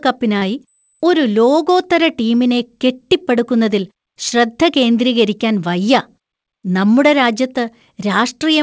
ലോകകപ്പിനായി ഒരു ലോകോത്തര ടീമിനെ കെട്ടിപ്പടുക്കുന്നതിൽ ശ്രദ്ധ കേന്ദ്രീകരിക്കാൻ വയ്യ. നമ്മുടെ രാജ്യത്ത് രാഷ്ട്രീയം